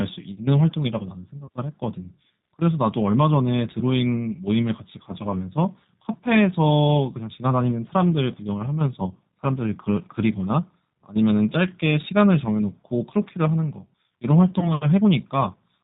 수 있는 활동이라고 나는 생각을 했거든. 그래서 나도 얼마 전에 드로잉 모임을 같이 가져가면서 카페에서 그냥 지나다니는 사람들 구경을 하면서 사람들을 그- 그리거나 아니면은 짧게 시간을 정해놓고 크로키를 하는 거 이런 활동을 해보니까